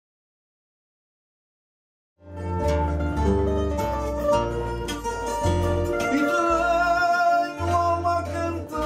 flor.